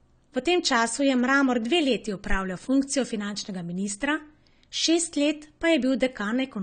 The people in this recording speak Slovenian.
V tem času je Mramor dve leti opravljal funkcijo finančnega ministra, šest let pa je bil dekan